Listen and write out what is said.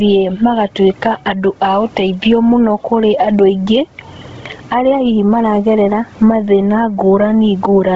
magatwĩka andũ a ũteithio mũno kũrĩ andũ aingĩ, arĩa hihi maragerera mathína ngũrani ngũrani.